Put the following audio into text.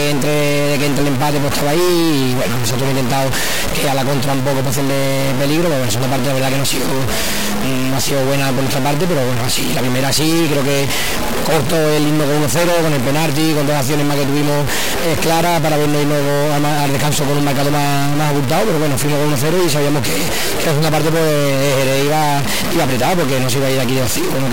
que entre de que entre el empate pues estaba ahí y bueno, nosotros hemos intentado que a la contra un poco para pues, hacerle peligro, pero bueno, la segunda parte la verdad que no ha sido no ha sido buena por nuestra parte, pero bueno, así la primera sí, creo que corto el himno con 1-0, con el penalti, con dos acciones más que tuvimos es clara para vernos irnos al, descanso con un marcado más, más abultado, pero bueno, fuimos con 1-0 y sabíamos que, que, la segunda parte pues Jerez iba, iba a apretar porque no se iba a ir aquí de vacío o no